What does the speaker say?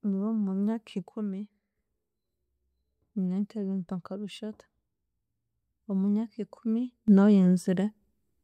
Nyowe mu myaka ikumi, nyine nk'ebintu nka bishatu, omumyaka ikumi, nooyenzire